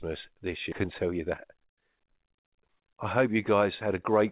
this can tell you that. I hope you guys had a great